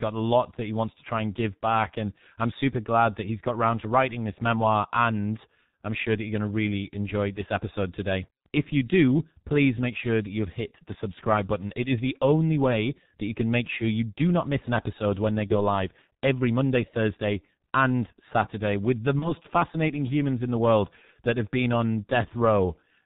got a lot that he wants to try and give back. And I'm super glad that he's got round to writing this memoir. And I'm sure that you're going to really enjoy this episode today. If you do, please make sure that you've hit the subscribe button. It is the only way that you can make sure you do not miss an episode when they go live every Monday, Thursday, and Saturday with the most fascinating humans in the world that have been on death row